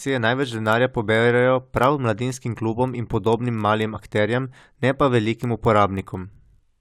največ denarja poberejo prav mladinskim klubom in podobnih malim akterjem, ne pa velikim uporabnikom.